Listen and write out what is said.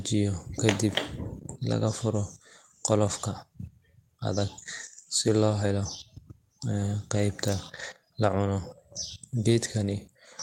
qallajiyo, kadibna laga furo qolofkooda adag si loo helo qaybta la cuno. Geedkani